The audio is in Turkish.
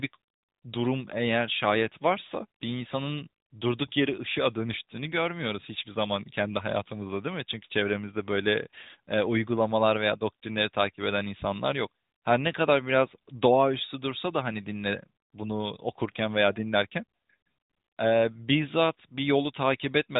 bir durum eğer şayet varsa bir insanın durduk yere ışığa dönüştüğünü görmüyoruz hiçbir zaman kendi hayatımızda değil mi? Çünkü çevremizde böyle eee, uygulamalar veya doktrinleri takip eden insanlar yok. Her ne kadar biraz doğaüstü dursa da hani dinle bunu okurken veya dinlerken Eee, bizzat bir yolu takip etmeden